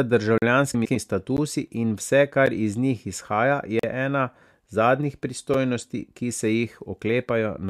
državljanskimi statusi in vse, kar iz njih izhaja, je ena zadnjih pristojnosti, ki se jih oklepajo